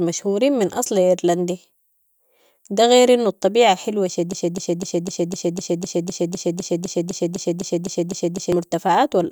المشهورين من اصل ايرلندي، ده غير انهو الطبيعة حلوة شديد، المرتفعات و ال